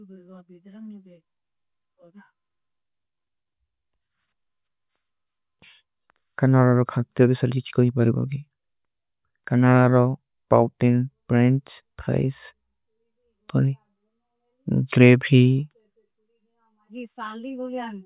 କନାରା ରୋ ଖାକତେ ହୋଗେ ସଲୀଚ କୋଈ ବରଗୋଗେ। କନାରା ରୋ ପାଉପ ଟିଲ, ପ୍ରେଂଚ, ପ୍ରୈସ, ପଣୀ। ଗ୍ରେଵୀ